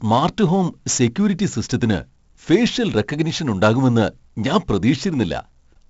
Smart home security സിസ്റ്റത്തിന് facial recognition ഉണ്ടാകുമെന്ന് ഞാൻ പ്രതീക്ഷിച്ചിരുന്നില്ല.